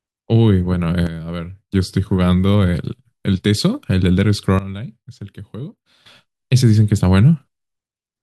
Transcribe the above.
uy, bueno, eh, a ver, yo estoy jugando el, el Teso, el Elder Scroll Online, es el que juego. Ese dicen que está bueno,